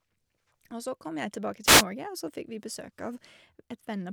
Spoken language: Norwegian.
Og så kom jeg tilbake til Norge, og så fikk vi besøk av et vennepar